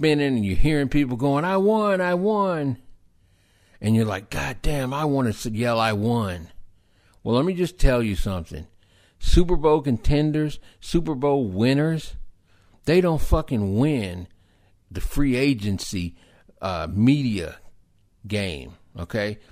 spinning, and you're hearing people going, "I won, I won." and you're like, God damn, I want to yell I won. Well, let me just tell you something. Super Bowl contenders, Super Bowl winners, they don't fucking win the free agency uh, media game, okay?